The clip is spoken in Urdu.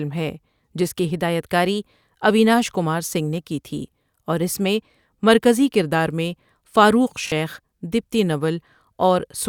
ہے جس کی ہدایت کاری اویناش کمار سنگھ نے کی تھی، اور اس میں مرکزی کردار میں فاروق شیخ، دیپتی نیول اور